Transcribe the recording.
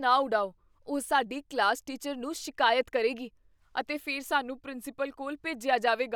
ਨਾ ਉਡਾਓ। ਉਹ ਸਾਡੀ ਕਲਾਸ ਟੀਚਰ ਨੂੰ ਸ਼ਿਕਾਇਤ ਕਰੇਗੀ ਅਤੇ ਫਿਰ ਸਾਨੂੰ ਪ੍ਰਿੰਸੀਪਲ ਕੋਲ ਭੇਜਿਆ ਜਾਵੇਗਾ।